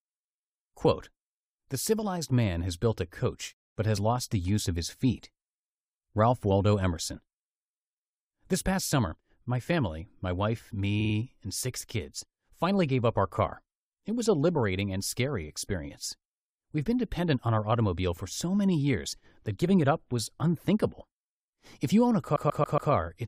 Quote The civilized man has built a coach but has lost the use of his feet. Ralph Waldo Emerson. This past summer, my family, my wife, me, and six kids, finally gave up our car. It was a liberating and scary experience. We've been dependent on our automobile for so many years that giving it up was unthinkable. If you own a car, it's